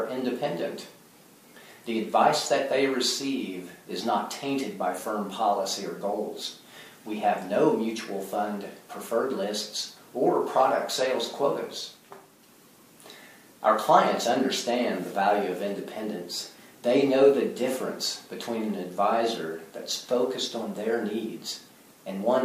independent. The advice that they receive is not tainted by firm policy or goals. We have no mutual fund preferred lists or product sales quotas. Our clients understand the value of independence. They know the difference between an advisor that's focused on their needs and one